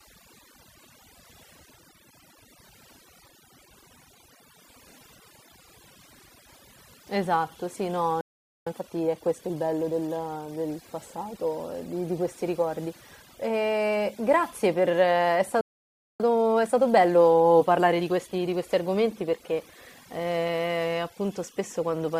Esatto, sì, no, infatti è questo il bello del, del passato, eh, di, di questi ricordi. Eh, grazie per, eh, è stato, è stato bello parlare di questi, di questi argomenti perché eh, appunto spesso quando